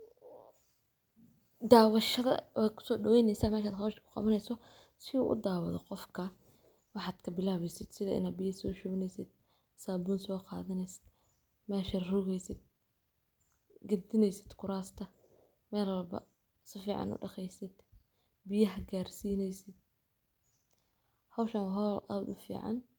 dawashada waa kusodeweneesa meshan si uu dhawado qofka waxaad kabilabeysid sidi inaa biya soo shubeysid saabuun soqadaneysid mesha rugeysid gedineysid kurasta melwaalba sifican udhaqesid biyaha gaarisneesid hawshan waa hawl aad ufican